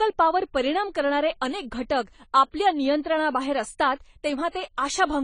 प्रकल्पावर परिणाम करणारे अनेक घटक आपल्या नियंत्रणाबाहेर असतात तेव्हा ते आशाभंग